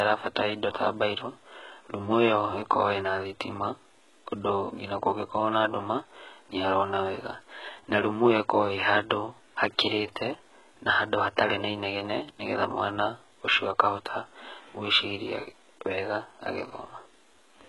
arabatara indo ta mbairũ. Rumu ĩyo ĩkorwo ĩna thitima ũndũ nginya kũ ngĩkorwo na ndũma nĩarona wega. Na rumu ĩyo ĩkorwo ĩhandũ hakirĩte na handũ hatarĩ na inegene nĩ getha mwana ũcio akahota gwĩciria wega agĩthoma.